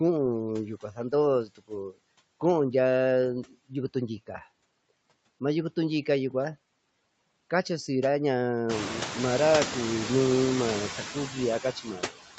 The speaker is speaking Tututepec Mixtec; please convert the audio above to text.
kuu sandoo mayu cutundyica yucua cachiyo sufra marca sacubi nuú masa cubi guía cachi mayo